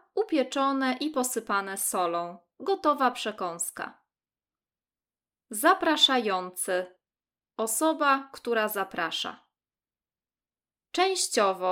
upieczone i posypane solą. Gotowa przekąska. Zapraszający. Osoba, która zaprasza. Częściowo.